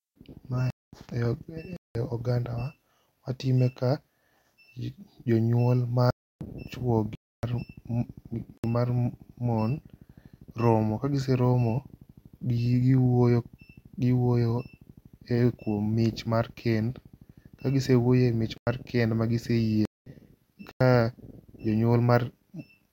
Mae e ogandawa watime ka jonywol mar chwo mar mon romo. Kagiseromo, giwuoyo e kuom mich mar kend. Ka gisewuoyo e mich kar kend ma giseyie, ka jonyuol mar